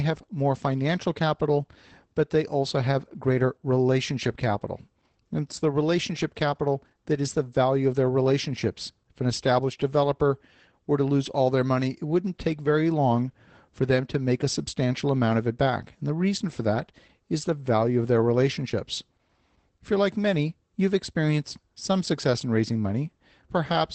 have more financial capital, but they also have greater relationship capital and it's the relationship capital that is the value of their relationships. If an established developer were to lose all their money, it wouldn't take very long for them to make a substantial amount of it back. And the reason for that is the value of their relationships. If you're like many, you've experienced some success in raising money. Perhaps